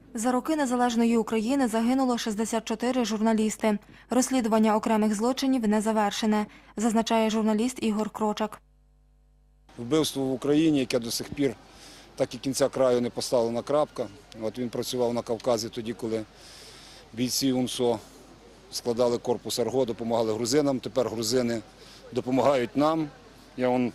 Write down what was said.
За роки незалежної України загинуло 64 журналісти. Розслідування окремих злочинів не завершене, зазначає журналіст Ігор Крочак. Вбивство в Україні, яке до сих пір так і кінця краю не поставлена крапка. От він працював на Кавказі тоді, коли бійці УНСО складали корпус Арго, допомагали грузинам. Тепер грузини допомагають нам. Я вон